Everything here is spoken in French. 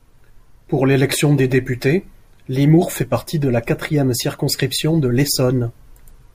Pour l'élection des députés, Limours fait partie de la quatrième circonscription de l'Essonne.